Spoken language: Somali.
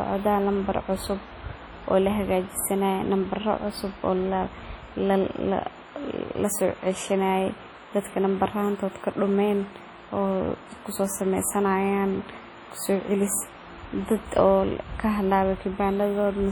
kasocda numbara cusub oo lasoceshanayo dadka numbaranta kadumeen oo kusosameysanayan socelis. Dadka kibanndarkoda kahalawe